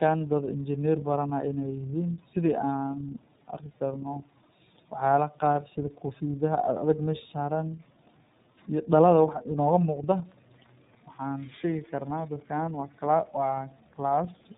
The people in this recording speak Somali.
dad injineyar baranay inay yihin sidhi an arki karno waxyabaha qar sidi kofiyadaha ad adag melaha saran, iyo dalada waxa inoga muqdo waxan shegi karna dadkan waa class